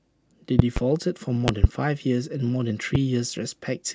they defaulted for more than five years and more than three years respectively